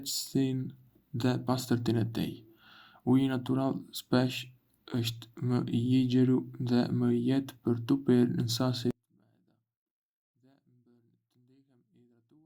thjeshtësinë dhe pastërtinë e tij. Uji natyral shpesh është më i lixheru dhe më i lehtë për t'u pirë në sasi të mëdha, dhe më bën të ndihem i hidratuar